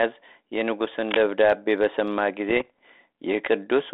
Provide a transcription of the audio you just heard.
የንጉሥን ደብዳቤ በሰማ ጊዜ ይህ ቅዱስ